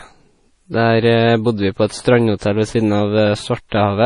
Der bodde vi på et strandhotell ved siden av Svartehavet.